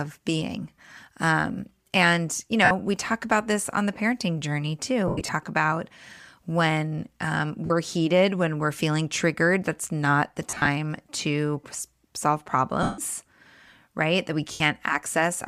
of being. Um, and, you know, we talk about this on the parenting journey too. We talk about when um, we're heated, when we're feeling triggered, that's not the time to p- solve problems, right? That we can't access